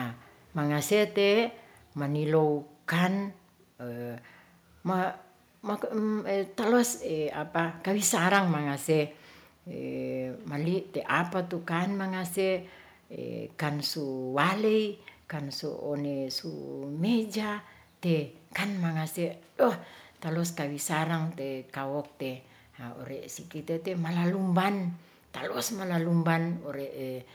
mangase te' manilowkan kawisarang mangase mali te apatukan mangase kan su waley kan su onesu meja te kan mangase uhhh taluwas kawisarang te kawok te, haa ore sikite te malalumban taluas malalumban, ore'